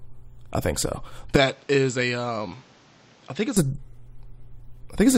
I think so. That is a um, I think it's a, I think it's